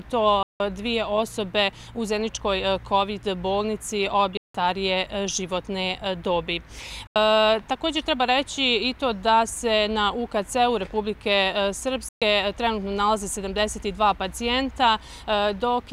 to eh, dvije osobe u Zeničkoj eh, COVID bolnici obje starije životne dobi. Također treba reći i to da se na UKC-u Republike Srpske trenutno nalaze 72 pacijenta dok